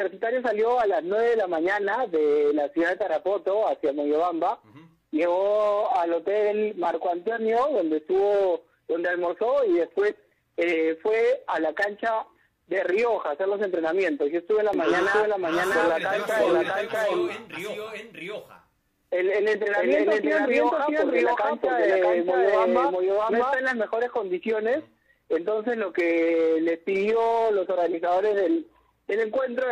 Universitario salió a las 9 de la mañana de la ciudad de Tarapoto hacia Moyobamba. Llegó al hotel Marco Antonio, donde estuvo, donde almorzó y después eh, fue a la cancha de Rioja hacer los entrenamientos. Yo estuve en la ah, mañana ha sido por la en cancha ha sido en Rioja. El, el, entrenamiento ha sido en Rioja porque la cancha de Moyobamba no está en las mejores condiciones. Entonces lo que les pidió los organizadores del, encuentro